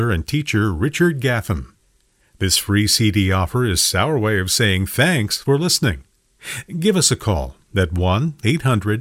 and teacher Richard Gaffin. This free CD offer is our way of saying thanks for listening. Give us a call at 1 800